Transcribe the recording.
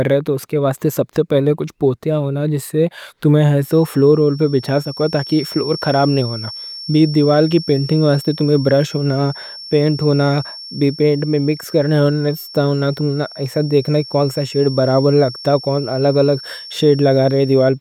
رہے، تو اس کے واسطے سب سے پہلے کچھ پوتیاں ہونا، جن سے تم فلور پہ بچھا سکو تاکہ فلور خراب نہیں ہونا۔ دیوال کی پینٹنگ واسطے تمہیں برش ہونا، پینٹ ہونا، پینٹ میں مکس کرنا ہونا۔ ایسا دیکھنا کہ کون سا شیڈ برابر لگتا، کون الگ الگ شیڈ لگا رہے دیوال